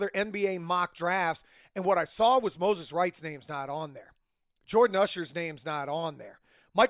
NBA mock drafts, and what I saw was Moses Wright's name's not on there. Jordan Usher's name's not on there. Michael